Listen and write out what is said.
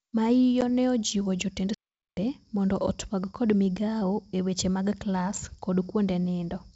Maiyo neojiwo jotend mondo otwag kod migao e weche mag klas kod kuonde nindo.